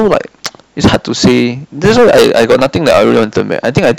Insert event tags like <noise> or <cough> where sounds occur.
like <noise> it's hard to say that's why I I got nothing that I that I really want to I think I did